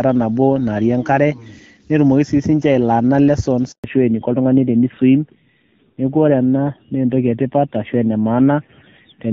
kata nabo naarie enkare netumoki sii ninche ailearna lesson ashu eniko oltung'ani teni swim. Neeku ore en a naa entoki etipat ashu ene maana